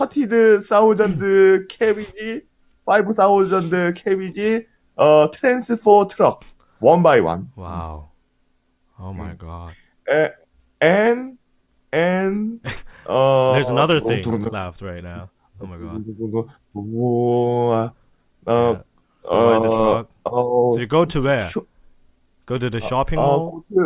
커티드 사우전드 캐비지 5 사우전드 캐비지 어 트랜스포 트럭 원 바이 원 와우 오 마이 갓 and and uh, there's another thing left right now oh my god uh, uh, yeah. the truck So, you go to where? go to the shopping mall? go